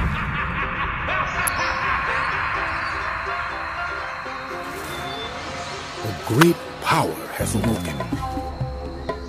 great power has awoken.